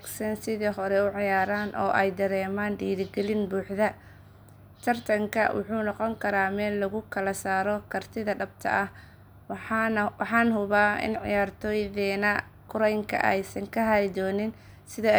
wanaagsan sidii hore u ciyaaraan oo ay dareemaan dhiirigelin buuxda. Tartanka wuxuu noqon karaa meel lagu kala saaro kartida dhabta ah, waxaana hubaa in ciyaartoydeenna kuraynka aysan ka hari doonin sidii